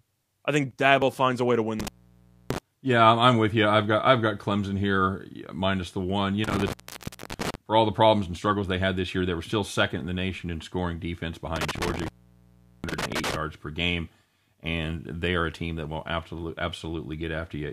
I think Dabo finds a way to win Yeah, I'm with you. I've got I've got Clemson here minus the one. You for all the problems and struggles they had this year, they were still second in the nation in scoring defense behind yards per game, and they are a team that will absolutely absolutely get after you